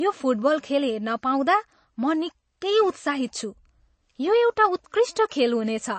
यो फुटबल खेल हेर्न पाउँदा म निकै उत्साहित छु! यो एउटा उत्कृष्ट खेल हुनेछ।